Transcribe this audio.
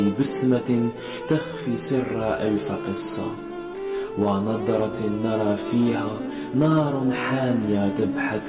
ببسمة تخفي سر ألف قصة ونظرة نرى فيها نار حامية تبحث